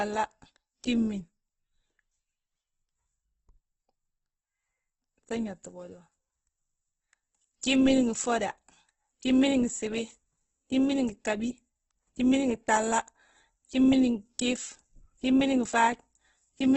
gjimin, san yalit bwodi bo, gjimin ngi ffoda, gjimin ngi gsibi, gjimin ngi ghabi, gjimin ngi gtahla, gjimin ngi gjiif, gjimin ngi faaj, gjimin